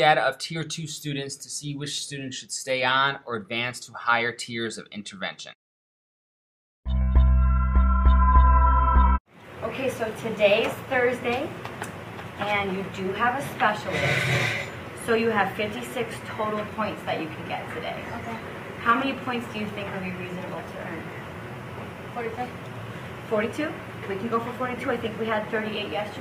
data of Tier 2 students to see which students should stay on or advance to higher tiers of intervention. Okay, so today's Thursday, and you do have a specialist. So you have 56 total points that you can get today. Okay. How many points do you think would be reasonable to earn? 42. 42? We can go for 42. I think we had 38 yesterday,